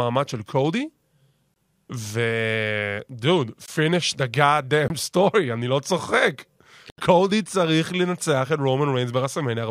המעמד של קודי. ו... דוד, finish the goddamn story, אני לא צוחק. כן. קודי צריך לנצח את רומן ריינס ברסמני